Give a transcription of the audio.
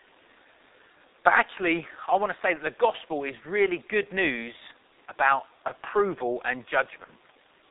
But actually, I want to say that the gospel is really good news about approval and judgment.